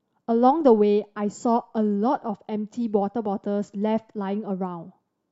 along the way I saw a lot of empty water bottles left lying around